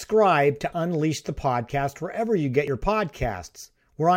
subscribe to Unleash the Podcast wherever you get your podcasts. We're on